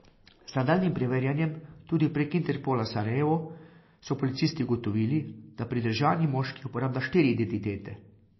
Z nadaljnjim preverjanjem, tudi preko Interpola Sarajevo, so policisti ugotovili, da pridržani moški uporablja štiri identitete.